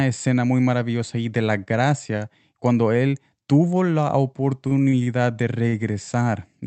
escena muy maravillosa ahí de la gracia cuando él tuvo la oportunidad de regresar